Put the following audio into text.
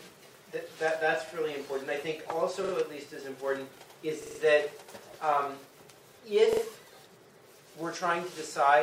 th- that that's really important. I think also at least as important is that um, if we're trying to decide